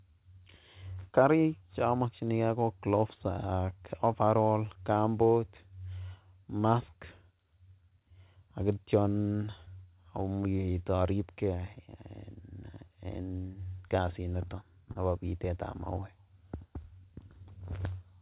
Karik cheomokyinike ko gloves ak overall, kambut mask ak kityo aribkee en kasiniton ak abitote mauek.